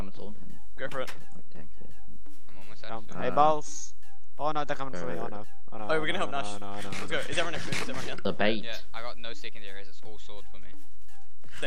diamond sword. Go for it. Oh, thank you. I'm almost out um, Hey, uh, balls. Oh no, they're coming for me. Uh, oh no. Oh no. Oh, we're gonna oh, help Nash. No, no, no, go. Is everyone here? Is everyone here? The bait. Yeah, I got no secondaries. It's all sword for me.